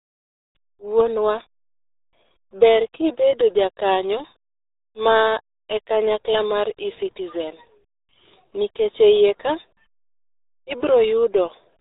Wuonwa, ber kibedo ja kanyo mar e kanyakla mar Ecitizen. Nikech e iye ka, ibiro yudo